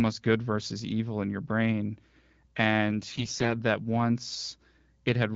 almost good versus evil in your brain, and he said that once it had